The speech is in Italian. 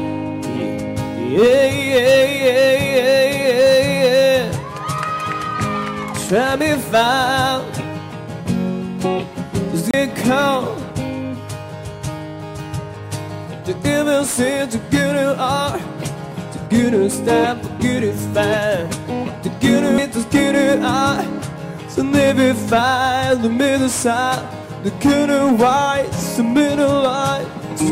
Try me if I big The evil sin, the good art, the good step, the good fan, the good print, the good eye, the navy fire, the middle side, the good white, the middle light, the